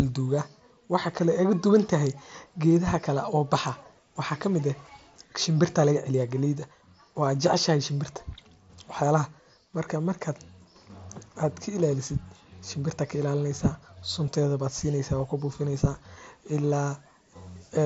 duuga waxaa kale ee dubin ta hay geedaha kala oo baxa waxaa ka mid ah shimbirta laga celiyaa galeeda waa jecshay shimbirta. Waxyaalaha marka markaad aad kiilaalisid shimbirta kiilaalineysaa, suntoyda baad siineysa oo ku buufineysaa ilaa